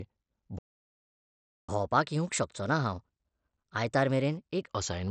भोंवपाक येवंक शकचो ना हांव. आयतार मेरेन एक असायनमँट